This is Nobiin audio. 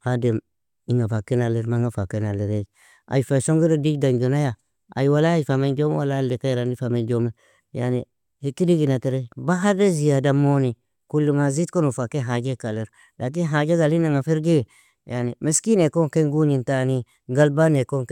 adem inga fa ken alir, manga fa ken alirei. Ai fa shongir digdan gonaya, ai wala ai fa menjimu, wala alikair ani fa menjimu. Yani, hikir igina ter, bahar ea ziyada moni, kulu ma zidkan uu fa ken haji eak alir. Lakin hajg alinanga firgi, yani, meskin ekon ken gugnin tani, galban ekon